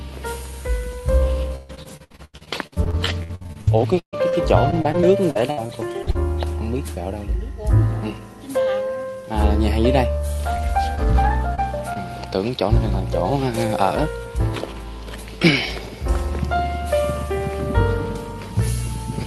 ủa cái cái cái, cái chỗ nó bán nước nó để đâu cô không biết vào đâu luôn à là nhà hàng dưới đây ừ, tưởng chỗ này là chỗ à, ở